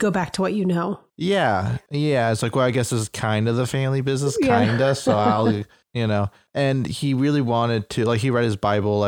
go back to what you know. Yeah. Yeah. It's like, well, I guess this is kind of the family business, kind of. Yeah. so I'll, you know, and he really wanted to like he read his bible